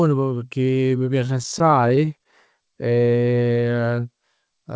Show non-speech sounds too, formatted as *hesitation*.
buon pecchè m' piace assaje, *hesitation*